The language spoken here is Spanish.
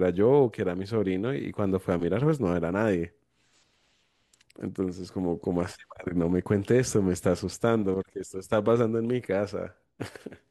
era yo o que era mi sobrino y cuando fue a mirar pues no era nadie. Entonces como, como así, madre, no me cuente esto, me está asustando porque esto está pasando en mi casa.